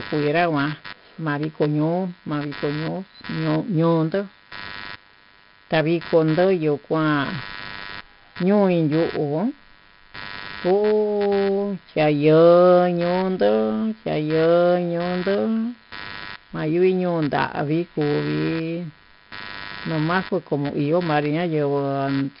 kuinra ma'a ma'a viko ño'o ma'a viko ño'o ñondó taviko ñondo kuán, ñuin yuu kuu chayo'o yondó chaño'o yondó mayuin yon ndavii kuu kui no ajo ño'o yavii yo'o